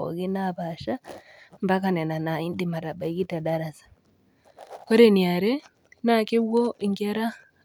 moaka nona na indim atabaki tedara, ore eniare na kepuo nkera